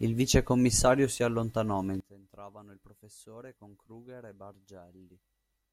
Il vicecommissario si allontanò mentre entravano il professore con Kruger e Bargelli.